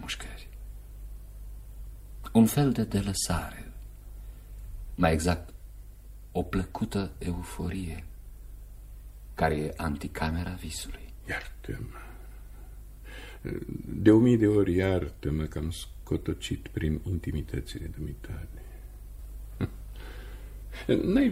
remușcări. Un fel de delăsare, mai exact, o plăcută euforie, care e anticamera visului. Iartă-mă, de o mii de ori iartă-mă că am scotocit prin intimitățile dumitale. N-ai